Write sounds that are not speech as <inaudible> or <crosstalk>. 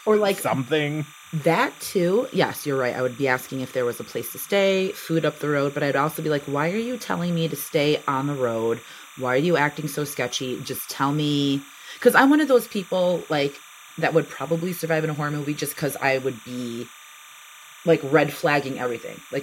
or <laughs> like something. That too. Yes, you're right. I would be asking if there was a place to stay, food up the road, but I'd also be like, "Why are you telling me to stay on the road? Why are you acting so sketchy? Just tell me." Cuz I'm one of those people like that would probably survive in a horror movie just cuz I would be like red flagging everything. Like